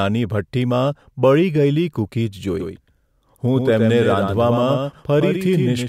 નાની ભઠ્ઠીમાં બળી ગયેલી કૂકીઝ જોઈ. હું તેમને રાંધવામાં ફરીથી નિષ્ફળ